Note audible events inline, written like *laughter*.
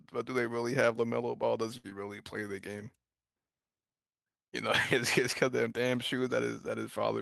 but do they really have LaMelo Ball? Does he really play the game? You know, *laughs* it's it's 'cause them damn shoes that his that his father